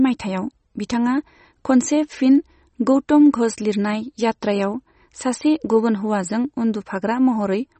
मायथाइयाव बिथाङा खनसे फिन गौतम घ'ष लिरनाय यात्रायाव सासे गुबुन हौवाजों उन्दुफाग्रा महरै